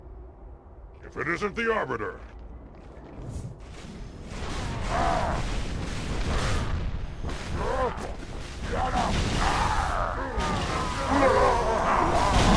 If it isn't the Arbiter,